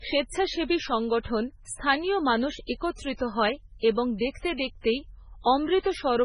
স্বেচ্ছাসেবী সংগঠন, স্থানীয় মানুষ একত্রিত হয়, এবং দেখতে দেখতেই অমৃত সরোবর